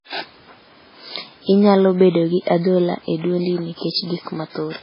Inyalo bedo gi adhola e duondi nikech gik mathoth.